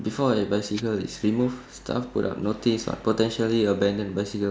before A bicycle is removed staff put up notices on potentially abandoned bicycles